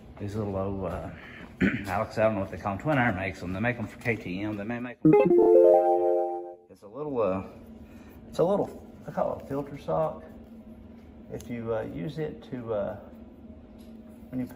these little old, uh, Alex, I don't know what they call them. Twin Iron makes them. They make them for KTM. They may make them. It's a little, uh, it's a little, I call it a filter sock. If you uh, use it to, uh, when you